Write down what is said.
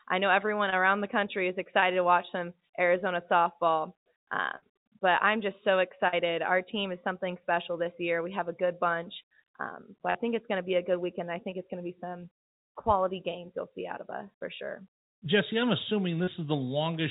I know everyone around the country is excited to watch some Arizona softball. Um, but I'm just so excited. Our team is something special this year. We have a good bunch. Um, so I think it's going to be a good weekend. I think it's going to be some quality games you'll see out of us for sure. Jessie, I'm assuming this is the longest